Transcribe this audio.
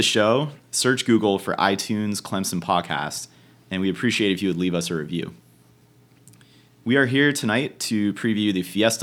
show, search Google for iTunes Clemson Podcast, and we appreciate if you would leave us a review. We are here tonight to preview the Fiesta